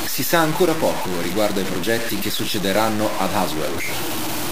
Si sa ancora poco riguardo ai progetti che succederanno ad Haswell.